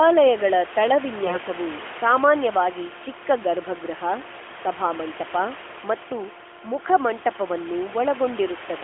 ಗುಹಾಲಯಗಳ ತಳವಿನ್ಯಾಸವು ಸಾಮಾನ್ಯವಾಗಿ ಚಿಕ್ಕ ಗರ್ಭಗೃಹ, ಸಭಾಮಂಟಪ ಮತ್ತು ಮುಖಮಂಟಪವನ್ನು ಒಳಗೊಂಡಿರುತ್ತದೆ.